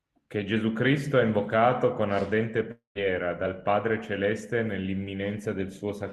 Che Gesù Cristo ha invocato con ardente preghiera dal Padre celeste nell'imminenza del suo